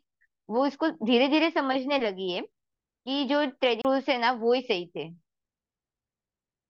वो इसको धीरे धीरे समझने लगी है कि जो ट्रेडिशनल रूल्स है ना वो ही सही थे